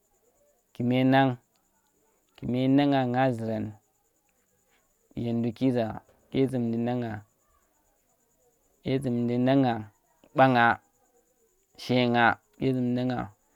kume nang, ku̱ me nang nga, nga zuren ve nduki za dye zamdi na ngeng dye zundi nang ngeng ɓange she nga dye zamdi nang ngang,